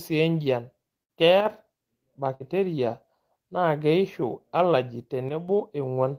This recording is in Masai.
sii enjian, keer bakiteria naa keishu alaji tenebo eng'uan.